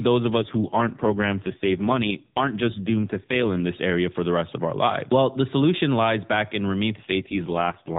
those of us who aren't programmed to save money aren't just doomed to fail in this area for the rest of our lives. Well, the solution lies back in Ramit Sethi's last